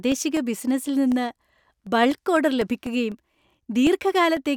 പ്രാദേശിക ബിസിനസിൽ നിന്ന് ബൾക്ക് ഓർഡർ ലഭിക്കുകയും, ദീർഘകാലത്തേക്ക്